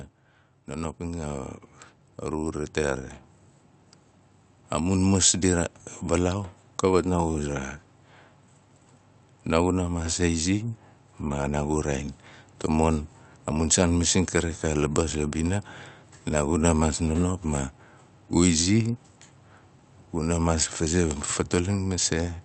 a nonoping a ru rate ari. A mun ka valaau kawat naagu za- naagun maas aizi ma naagu raain tamon a mun saan masing kari xa labis la bin. naaguna maas nonop ma gu izi. guna maas fazei fatalamin masei